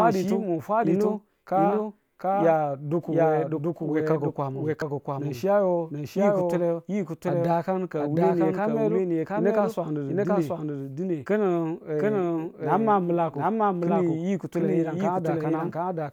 chi mu fwaditu yinu ka ya dukur we duk we kakku kwamang nan chi a yo yi kutulen a dakan ka wule niye ka medu yinu ka swandudu dine ki̱ne ma milaku kinin yi kutule yinang kan a dakang